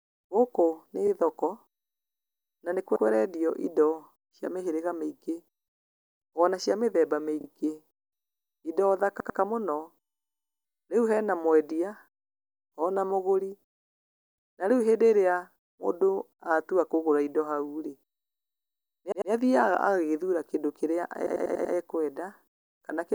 Gũkũ nĩ thoko na nĩ kũrendio indo cia mĩhĩrĩga mĩingĩ ona cia mĩthemba mĩingĩ, indo thaka mũno. Rĩu hena mwendia ona mũgũri, na rĩu hĩndĩ ĩrĩa mũndũ atua kũgũra indo hau-rĩ, nĩathiaga agagĩthura kĩndũ kĩrĩa ekwenda, kana